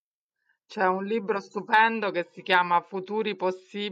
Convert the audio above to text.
C'è un libro stupendo che si chiama Futuri possibili